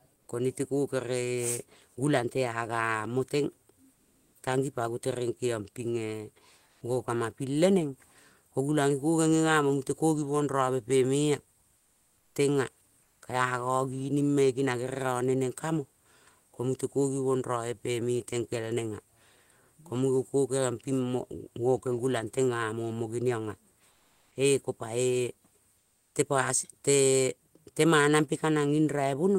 Ko nete ke kere-e gulang nga mo teng, ka ngi pa ngo tereng ngo kamapim le neng, ka gulang nge ko ngeng nge nga ngo, muteko girong robe pe me-e ea tang ea. Ka ea ngo nging me nging na kere rone neng ka mo, ko mute ko givong robe pe me-e tang kel neng nga. Ko munge ko genion ping ngo kel gulang leng nga mo-o nge niong ea. Ee, ko pa ea temana pe ka nag nging raibenoi.